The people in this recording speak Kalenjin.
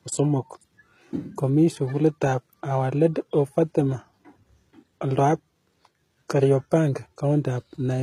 kosomok komite sugulit ap Our lady of Fatima oldoap Kariobangi, county ap